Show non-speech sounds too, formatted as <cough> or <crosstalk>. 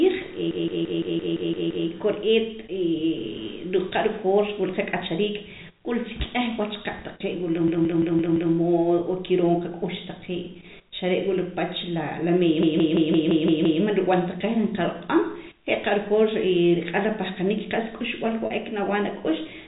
q'iij kore'eet <hesitation> qa' rukoor wula qak'achariik wula cha k'ieh wach qa' taqeee' wula mood o kiroo nqak'ux taqee' xare' wula pach la meeya man rib'an ta qeh reh nqaloq'om je' qa' rukoor <hesitation> nriq'ar la pahqanik qa'sa k'uxb'al wa'ak nawaa nak'ux